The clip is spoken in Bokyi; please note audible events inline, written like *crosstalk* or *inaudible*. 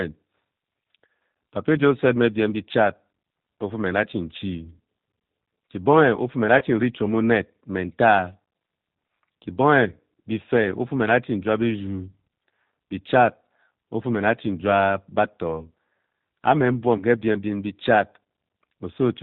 Bonchi eji osuet mé be-am be chat, *unintelligible* ki-bonge ofú me nda-chu tá chuom oneń e bije e ofu me nda-chi njuab eju bi-chat ofú me ncha-chi njuab bato o emé nbuom ke be-em bin be- cha. Ó sowo ochi